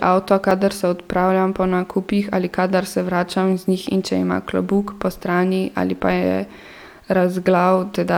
avto, kadar se odpravljam po nakupih ali kadar se vračam z njih, in če ima klobuk postrani ali pa je razoglav,